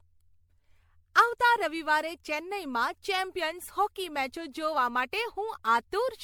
આવતા રવિવારે ચેન્નાઈમાં ચેમ્પિયન્સ હોકી મેચો જોવા માટે હું આતુર